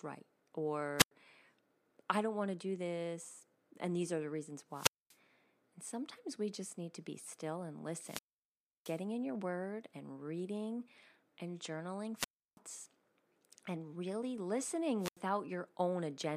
right? Or I don't want to do this, and these are the reasons And sometimes we just need to be still and listen. in your word and reading and journaling thoughts and really listening without your own agenda.